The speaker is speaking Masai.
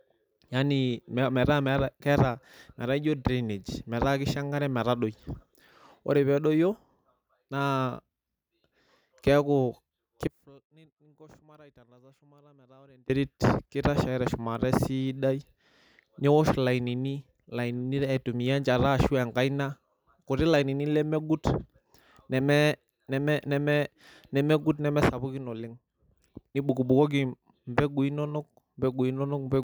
yanii metaa, keeta, metaa ijo drainage , metaa kisho enkare metadoi . Ore pedoyio naa keeku enterit , kitashe ake teshumata esiidai , niosh ilainini, ilainini aitumia enchata ashu enkaina, kuti lainini lemegut neme, neme, nemegut nemesapukin oleng, nibukbukoi impegui inonok , impegui inonok